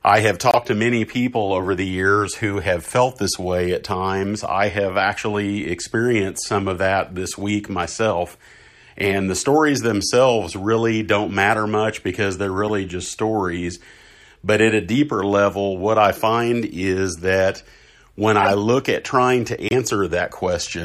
I have talked to many people over the years who have felt this way at times. I have actually experienced some of that this week myself. And the stories themselves really don't matter much because they're really just stories. But at a deeper level, what I find is that when I look at trying to answer that question,